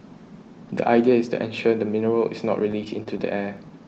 the idea is to ensure the mineral is not released into the air